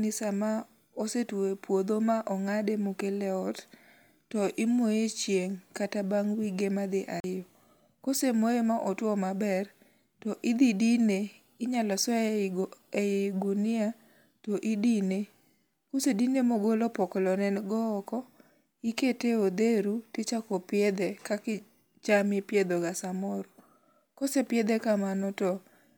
ni sama osetwo e podho ma ong'ade ma okele ot, to imore e chieng' kata bang' wige madhi ariyo. Kosemoye ma otwo maber to idhi dine. Inyalo soye ei e gunia to idine. Kosedine ma ogolo opoklo ne go oko, ikete e odheru to ichako piedhe, kaka cham ipiedho ga samoro. Ka osepidhe kamano to